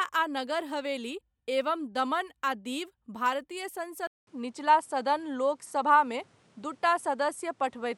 आ नगर हवेली एवं दमन आ दीव भारतीय संसदक नीचला सदन लोक सभामे दूटा सदस्य पठबैत